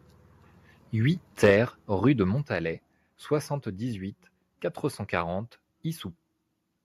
huit TER rue de Montalet, soixante-dix-huit, quatre cent quarante, Issou